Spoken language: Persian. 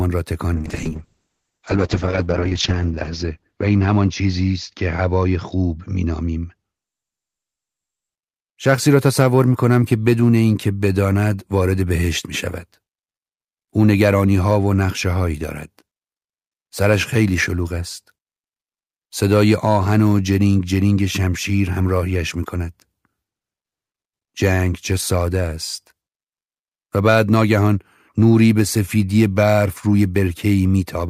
را تکان میدهیم البته فقط برای چند لحظه و این همان چیزی است که هوای خوب مینامیم شخصی را تصور میکنم که بدون اینکه بداند وارد بهشت می شود. او نگرانی ها و نقشه هایی دارد. سرش خیلی شلوغ است. صدای آهن و جرینگ جرینگ شمشیر همراهیش می کند. جنگ چه ساده است. و بعد ناگهان نوری به سفیدی برف روی برکهی میتابد